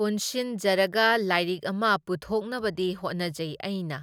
ꯄꯨꯟꯁꯤꯟꯖꯔꯒ ꯂꯥꯏꯔꯤꯛ ꯑꯃ ꯄꯨꯊꯣꯛꯅꯕꯗꯤ ꯍꯣꯠꯅꯖꯩ ꯑꯩꯅ꯫